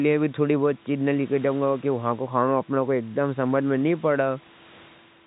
लिये भी थोड़ी बहुत चीज न लीगे जाँगा। कि वहां को खाणो अपनोगो एकड़्यम समझ में नहीं पढा